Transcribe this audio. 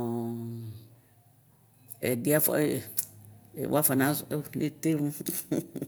ɛdiɛ afɔ wafɔ nazɔɛ netenʋ.